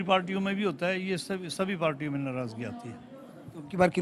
पार्टियों में भी होता है ये सब सभी पार्टियों में नाराज़गी आती है तो की बार किन